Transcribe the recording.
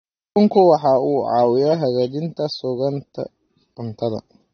Kalluunku waxa uu caawiyaa hagaajinta sugnaanta cuntada.